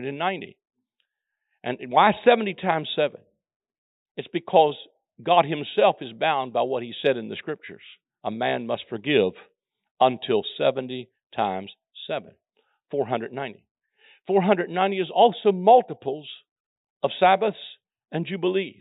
490? And why 70 times 7? It's because God Himself is bound by what He said in the Scriptures. A man must forgive until 70 times 7, 490. 490 is also multiples of Sabbaths and Jubilees.